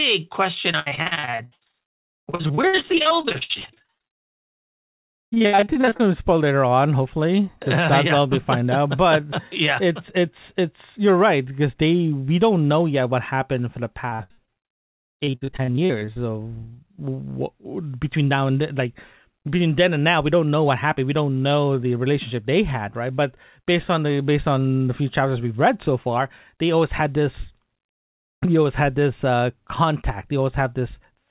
big question I had was where's the eldership? Yeah, I think that's going to be spoiled later on. Hopefully, that will be find out. But yeah, it's it's it's you're right because they we don't know yet what happened for the past eight to ten years. of what between now and then, like between then and now, we don't know what happened. We don't know the relationship they had, right? But based on the based on the few chapters we've read so far, they always had this. They always had this uh, contact. They always have this